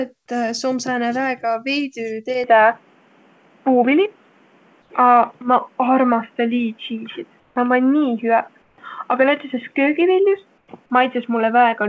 et seo om sääne väega veidü teedäq puuvili, a maq armasta liitsiisit, na ommaq nii hüäq. Aga näütüses köögiviljust maitsõs mullõ väega